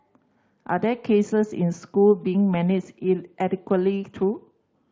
are there cases in school being managed in adequately though